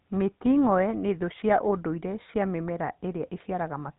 Mĩting'oe nĩ thũ cia ndũire cia mĩmera ĩrĩa ĩciaraga